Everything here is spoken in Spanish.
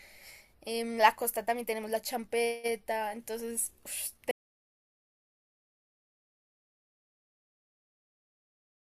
En la costa también tenemos la champeta. Entonces, ush,